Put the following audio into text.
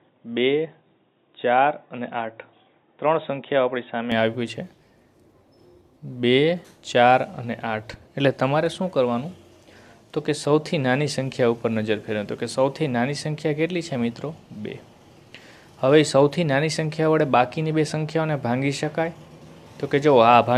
બે ચાર અને આઠ ત્રણ સંખ્યા આપણી સામે આવી છે બે ચાર અને આઠ એટલે તમારે શું કરવાનું તો કે સૌથી નાની સંખ્યા ઉપર નજર ફેરવે તો કે સૌથી નાની સંખ્યા કેટલી છે મિત્રો બે હવે સૌથી નાની સંખ્યા વડે બાકીની બે સંખ્યાઓને ભાંગી શકાય તો કે જો હા